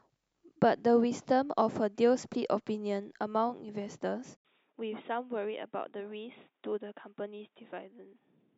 but the wisdom of a deal split opinion among investors with some worried about the risk to the company's